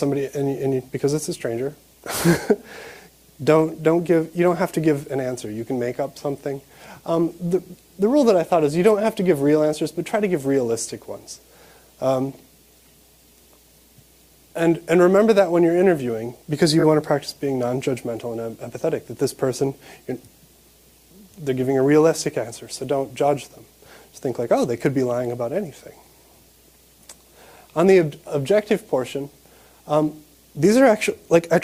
somebody, and, and you, because it's a stranger, don't, don't give, you don't have to give an answer. You can make up something. Um, the, the rule that I thought is you don't have to give real answers, but try to give realistic ones. Um, and, and remember that when you're interviewing, because you want to practice being non judgmental and empathetic, that this person, they're giving a realistic answer, so don't judge them. Just think like, oh, they could be lying about anything. On the ob- objective portion, um, these are actually like I